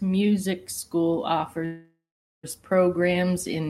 Music School offers programs in